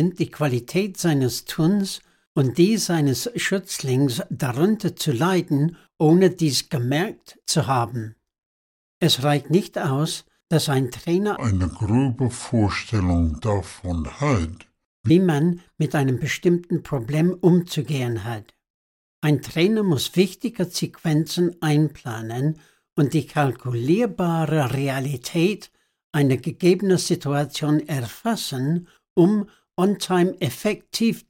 die Qualität seines Tuns und die seines Schützlings darunter zu leiden, ohne dies gemerkt zu haben. Es reicht nicht aus, dass ein Trainer eine grobe Vorstellung davon hat, wie man mit einem bestimmten Problem umzugehen hat. Ein Trainer muss wichtige Sequenzen einplanen und die kalkulierbare Realität einer gegebenen Situation erfassen, um on-time effektiv